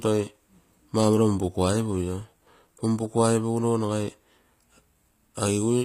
toi maumoro punpuku aipuio. punpukuorogu ro, nagai agigui